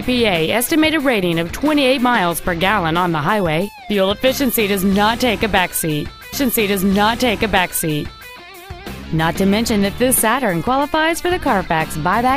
EPA estimated rating of 28 miles per gallon on the highway, fuel efficiency does not take a backseat. Not to mention that this Saturn qualifies for the Carfax buyback